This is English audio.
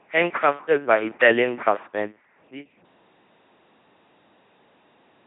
handcrafted by Italian craftsmen this year's architecture design is reflective